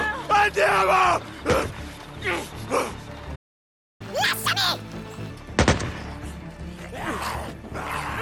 Andiamo! Lasciami!